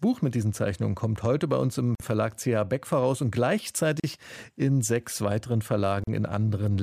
Buch mit diesen Zeichnungen kommt heute bei uns im Verlag CH Beck voraus und gleichzeitig in sechs weiteren Verlagen in anderen